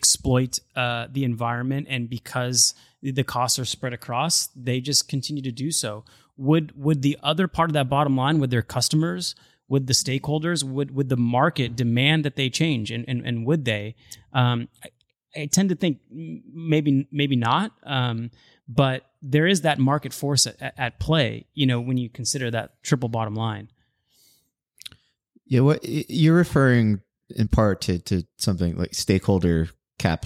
exploit uh, the environment, and because the costs are spread across, they just continue to do so. Would would the other part of that bottom line, would their customers, would the stakeholders, would would the market demand that they change, and and, and would they? Um, I, I, tend to think maybe maybe not, um, but there is that market force at, at play. You know, when you consider that triple bottom line. Yeah, what you're referring in part to to something like stakeholder